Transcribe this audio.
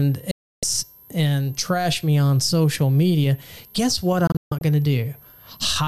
and trash me on social media, guess what I'm not going to do? Hire